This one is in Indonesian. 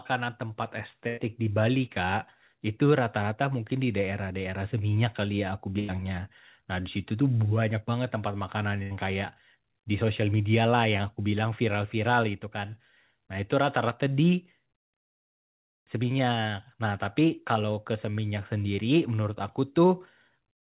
makanan tempat estetik di Bali, Kak, itu rata-rata mungkin di daerah-daerah Seminyak kali ya aku bilangnya. Nah, di situ tuh banyak banget tempat makanan yang kayak di sosial media lah yang aku bilang viral-viral itu kan. Nah, itu rata-rata di Seminyak. Nah, tapi kalau ke Seminyak sendiri, menurut aku tuh